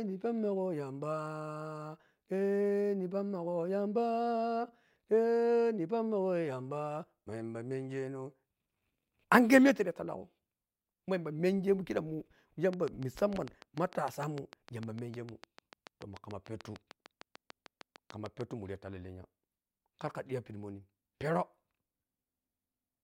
ni peepmego yamba nee ni peepbigo yamba nee ni peebigo yamba ma yamab. Ma yamba menghego khidham musamman matasamun ymaba mengemun matsamun yamba mengemun to makhamma peteu mu petu muriya taita lamlennya kharkha dhiya pedhi mony pero